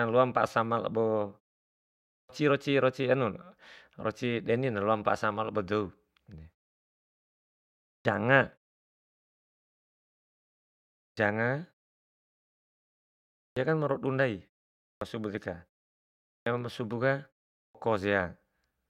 naloa mpa'a sama loba, roci roci roci anun roci denina na loa mpa'a sama labo ba dou. Janga, janga siaka na rodu ndai subu deka, ne'era ama subu ka koko sia,